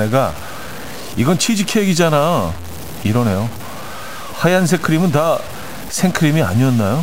아내가 이건 치즈케이크잖아. 이러네요. 하얀색 크림은 다 생크림이 아니었나요?